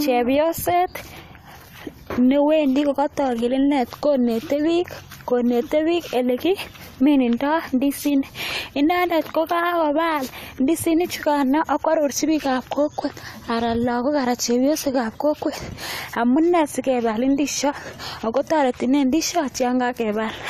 chepyoset ne wendi ko ka tog ine, ko neti biik ole ki minendoi ndisinik inindet kokakogol ndisinik chugain ago arorchin biik ab kokwet anan lagok ak chepyosok ab kokwet amune sikegol indisiot akotareti ne indisiot ko kagegol